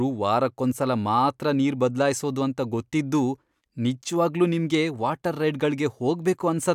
ವಾರಕ್ಕೊಂದ್ಸಲ ಮಾತ್ರ ನೀರ್ ಬದ್ಲಾಯ್ಸೋದು ಅಂತ ಗೊತ್ತಿದ್ದೂ ನಿಜ್ವಾಗ್ಲೂ ನಿಮ್ಗೆ ವಾಟರ್ ರೈಡ್ಗಳ್ಗೆ ಹೋಗ್ಬೇಕು